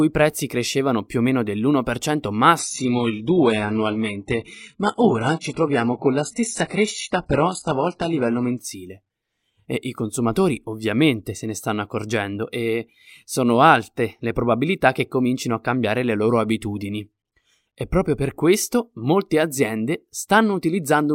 i prezzi crescevano più o meno dell'1%, massimo il 2% annualmente, ma ora ci troviamo con la stessa crescita però stavolta a livello mensile. E I consumatori ovviamente se ne stanno accorgendo e sono alte le probabilità che comincino a cambiare le loro abitudini. E proprio per questo molte aziende stanno utilizzando